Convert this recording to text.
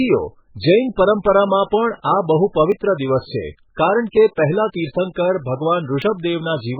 જૈન પરંપરામાં પણ આ બહુ પવિત્ર દિવસ છે કારણ કે પહેલા તિર્થંકર ભગવાન ઋષભદેવના